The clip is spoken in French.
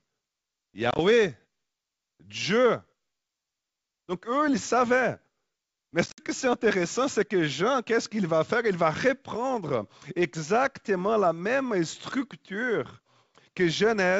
Yahweh, Dieu. Donc eux, ils savaient. Mais ce qui est intéressant, c'est que Jean, qu'est-ce qu'il va faire Il va reprendre exactement la même structure que Genèse,